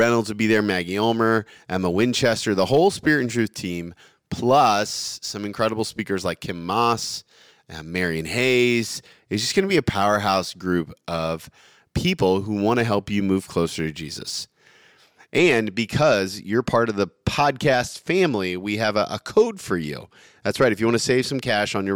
Reynolds will be there, Maggie Ulmer, Emma Winchester, the whole Spirit and Truth team, plus some incredible speakers like Kim Moss, Marion Hayes. It's just going to be a powerhouse group of people who want to help you move closer to Jesus. And because you're part of the podcast family, we have a, a code for you. That's right. If you want to save some cash on your